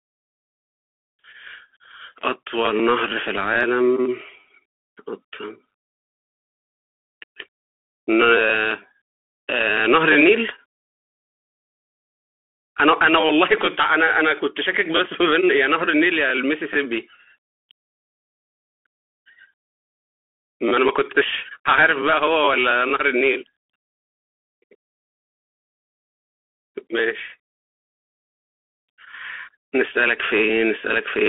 اطول نهر في العالم أطول... ن... آه، آه، نهر النيل انا انا والله كنت انا انا كنت شاكك بس ما بين يا نهر النيل يا الميسيسيبي ما انا ما كنتش عارف بقى هو ولا نهر النيل ماشي نسألك في ايه نسألك في